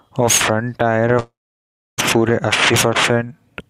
और front tyre है पूरे अस्सी परसेंट